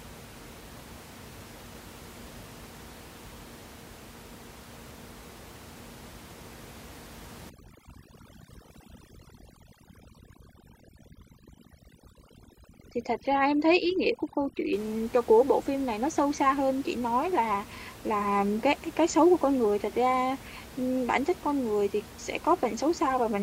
Thì thật ra em thấy ý nghĩa của câu chuyện cho của bộ phim này nó sâu xa hơn. Chị nói là là cái cái xấu của con người thật ra ừm, bản chất con người thì sẽ có phần xấu xa và phần